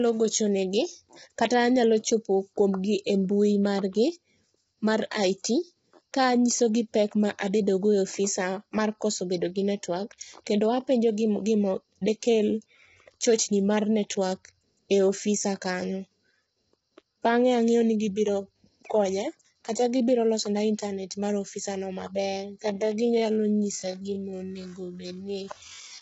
gochonegi kata anyalo chopo kuomgi e mbui margi mar IT, ka anyisogi pek ma abedogo e ofisa mar koso bedo gi netwak. Kendo apenjogi gima dekel chochni mar netwak ei ofisa kanyo. Bang'e ang'eyo ni gibiro konya, kata gibiro losona intanet mar ofisano maber. Kata ginyalo ng'isa gima onego obed ni